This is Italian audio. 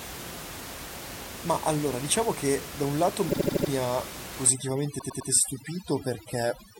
Ma allora, diciamo che da un lato mi ha positivamente stupito perché,